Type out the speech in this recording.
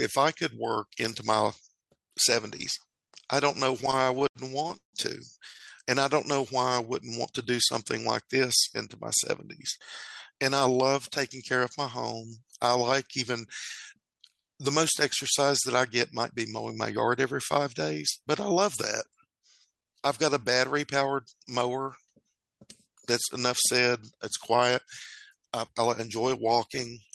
if i could work into my 70s i don't know why i wouldn't want to and i don't know why i wouldn't want to do something like this into my 70s and i love taking care of my home I like even the most exercise that I get might be mowing my yard every five days, but I love that. I've got a battery powered mower that's enough said. It's quiet. I, I enjoy walking.